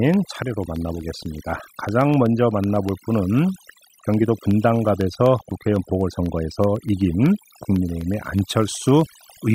차례로 만나보겠습니다. 가장 먼저 만나볼 분은 경기도 분당갑에서 국회의원 보궐선거에서 이긴 국민의힘의 안철수